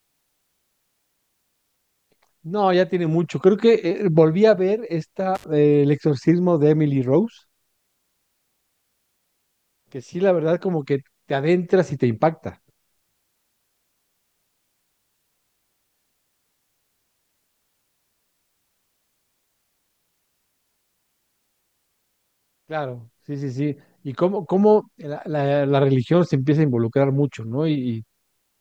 No, ya tiene mucho. Creo que eh, volví a ver esta, eh, el exorcismo de Emily Rose, que sí, la verdad, como que te adentras y te impacta. Claro, sí, sí, sí. Y cómo, cómo la, la- la religión se empieza a involucrar mucho, ¿no? Y, y